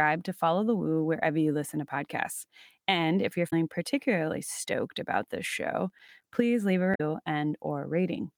to Follow the Woo wherever you listen to podcasts. And if you're feeling particularly stoked about this show, please leave a review and or rating.